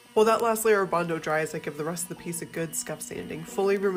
While that last layer of Bondo dries, I give the rest of the piece a good scuff sanding, fully removing